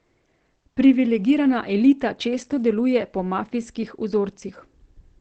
Privilegirana elita često deluje po mafijskih vzorcih.